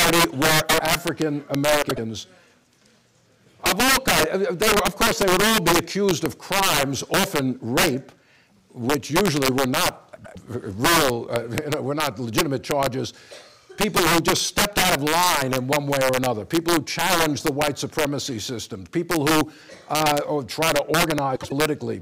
were African Americans of all kinds. They were, of course, they would all be accused of crimes, often rape, which usually were not real, uh, were not legitimate charges. People who just stepped out of line in one way or another, people who challenged the white supremacy system, people who uh, or try to organize politically,